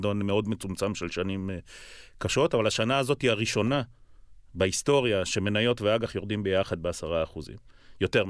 מאוד מצומצם של שנים קשות, אבל השנה הזאת היא הראשונה בהיסטוריה שמניות ואג"ח יורדים ביחד בעשרה אחוזים. יותר